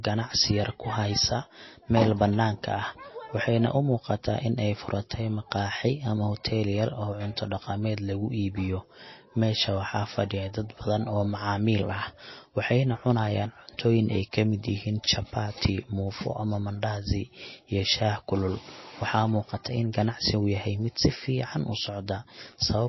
ganacsi yar ku haysa meel bannaanka ah, waxayna u muuqataa in ay furatay maqaaxi ama hotel yar oo cunto dhaqameed lagu iibiyo. Meesha waxaa fadhiya dad badan oo macaamiil ah, waxayna cunayaan cuntooyin ay ka mid yihiin chapati, muufo ama mandazi, iyo shaah kulul. Waxaa muuqata in ganacsigu yahay mid si fiican u socda,